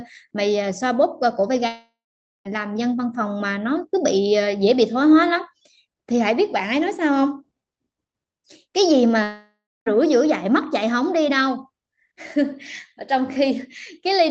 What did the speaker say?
mày à, xoa bóp à, cổ vai gáy làm dân văn phòng mà nó cứ bị à, dễ bị thoái hóa lắm thì hãy biết bạn ấy nói sao không cái gì mà rưỡi giữa dạy mất dạy không đi đâu trong khi cái ly